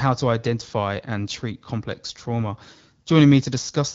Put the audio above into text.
how to identify and treat complex trauma. Joining me to discuss the